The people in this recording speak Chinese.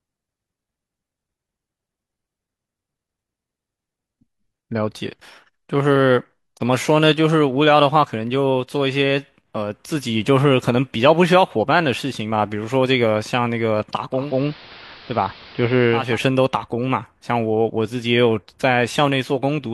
了解。就是怎么说呢？就是无聊的话，可能就做一些呃自己就是可能比较不需要伙伴的事情吧，比如说这个像那个打工。对吧？就是大学生都打工嘛，像我我自己也有在校内做攻读，